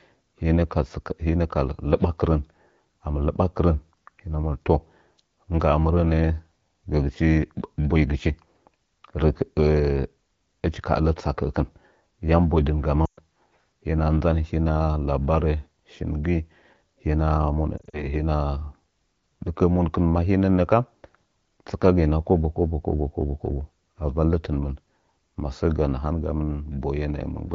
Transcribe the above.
hinə ka tsɨkə ka lɨ ba kɨrən mɨ lɨba kɨrən hɨmɨn nɨgga'a murə nə'ə gəgɨchi, boi gɨchi rɨa hɨchi ka ələ tsakəkin yam bodɨnganɨn hinə nzam hina labarə shin gəi hinəa monə dɨkə mənkɨn tsɨkagəina kobə kobo avallttɨnmɨn masə gamɨn nahan gamtɨn boye nə'ə mɨ gə